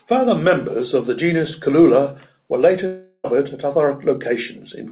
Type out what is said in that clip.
Further members of the genus "Cooloola" were later discovered at other locations in